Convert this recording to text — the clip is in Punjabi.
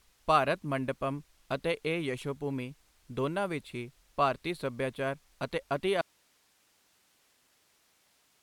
ਭਾਰਤ ਮੰਡਪਮ ਅਤੇ ਇਹ ਯਸ਼ੋਭੂਮੀ, ਦੋਨਾਂ ਵਿੱਚ ਹੀ ਭਾਰਤੀ ਸਭਿਆਚਾਰ ਅਤੇ ਅਤਿਆਧੁਨਿਕ